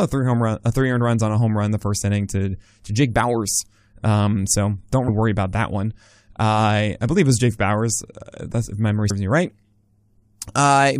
allowed three home run, a uh, three earned runs on a home run the first inning to to Jake Bauers. Um, so don't worry about that one. I I believe it was Jake Bauers. Uh, that's if memory serves me right. Uh,